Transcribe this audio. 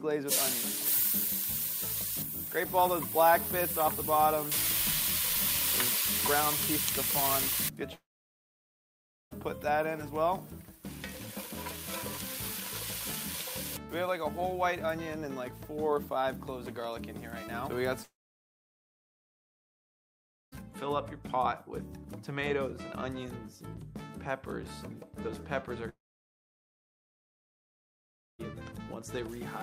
Deglaze with onions. Scrape all those black bits off the bottom brown piece of fond. Get your and put that in as well. We have like a whole white onion and like four or five cloves of garlic in here right now. So we got some Fill up your pot with tomatoes and onions and peppers. And those peppers are And then once they rehydrate